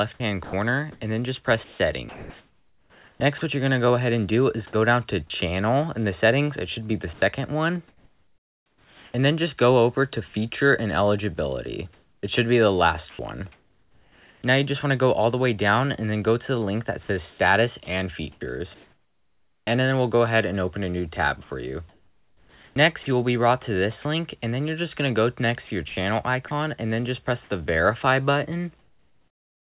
left-hand corner and then just press Settings. Next, what you're going to go ahead and do is go down to Channel in the settings. It should be the second one. And then just go over to Feature and Eligibility. It should be the last one. Now you just want to go all the way down and then go to the link that says status and features. And then we'll go ahead and open a new tab for you. Next, you will be brought to this link and then you're just going to go next to your channel icon and then just press the verify button.